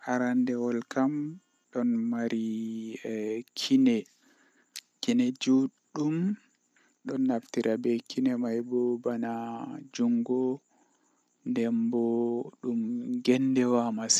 duubi temerre didi ko warata ngam kanjum mi anda dume fe'ata haa ton amma duubi temerre didi ko saali kooda mi laarai ni midon nana habaruji haa defte nden midon laara feere haa tiivi bedon holla ndaa ko fe'e ko saali ngamman mi buri yiduki mi laara ko feata